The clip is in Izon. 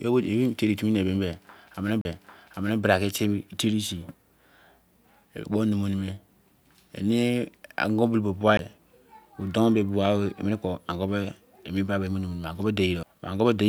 e mene bra ru freisei ekpo numu weremi, eni agomo, ago bra kpo